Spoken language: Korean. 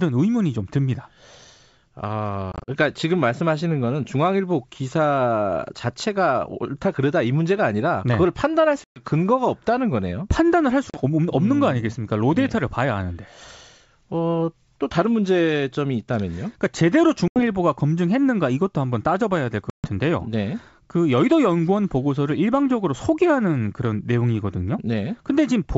이런 의문이 좀 듭니다. 아, 그러니까 지금 말씀하시는 거는 중앙일보 기사 자체가 옳다 그르다 이 문제가 아니라 네. 그걸 판단할 수 근거가 없다는 거네요. 판단을 할 수가 없는, 없는 음. 거 아니겠습니까? 로 데이터를 네. 봐야 하는데. 어, 또 다른 문제점이 있다면요? 그러니까 제대로 중앙일보가 검증했는가 이것도 한번 따져봐야 될 것 같은데요. 네. 그 여의도 연구원 보고서를 일방적으로 소개하는 그런 내용이거든요. 네. 근데 지금